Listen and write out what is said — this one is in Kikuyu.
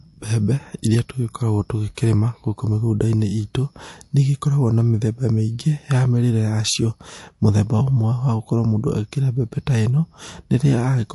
Mbembe iria tũgĩkoragwo tũgĩkĩrĩma gũkũ mĩgũnda-inĩ itu, ,nĩigokagwo na mĩthemba mĩingi ya mĩrĩre yacio. Mũthemba ũmwe wa gũkorwo mũndũ agĩkĩrĩa mbembe ta ĩno, nĩ rĩrĩa agĩkorwo